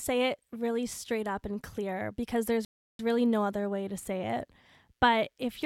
say it really straight up and clear because there's really no other way to say it. But if